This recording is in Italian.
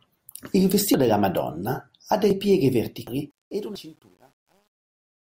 Il vestito della Madonna ha delle pieghe verticali ed una cintura all'altezza dei